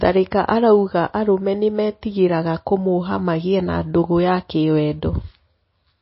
Tharĩ ka arauga arũme nímetigĩ raga kũmuha magĩ e na ndũgũ ya kĩ wendo